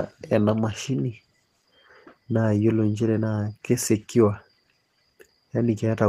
ena mashini, naayiolo nchere naa ki secure Yani keeta